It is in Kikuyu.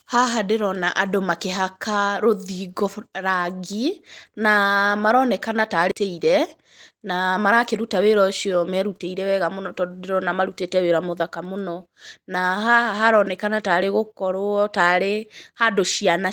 Haha ndĩrona andũ makĩhaka rũthingo rangi, na maronekana taarĩ merũtĩire, na marakĩruta wĩra ũcio merũtĩire wega mũno, tondũ ndĩrona marũtĩte wĩra mũthaka mũno, na haha haronekana taarĩ gũkorwo taarĩ handũ ciana